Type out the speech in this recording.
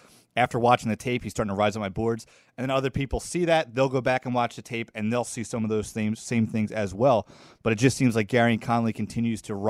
after watching the tape, he's starting to rise on my boards. And then other people see that, they'll go back and watch the tape, and they'll see some of those same, same things as well. But it just seems like Gareon Conley continues to